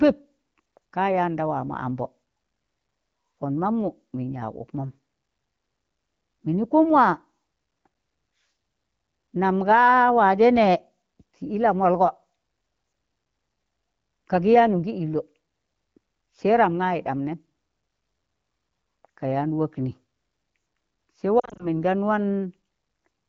pịp ka yaan da waa mọ ambọ pọn mammụ mịn yaag ụkmọm. mịnị kụm waa nam ga wajẹ nẹ tị ị lamalgọ, ka gị yaanụ gị ịlọ sẹẹram gaị ɗam nẹm ka yaan waknị, sẹ waam mịn gan wan